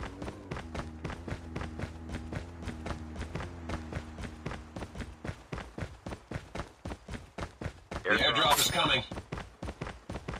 Airdrop is coming.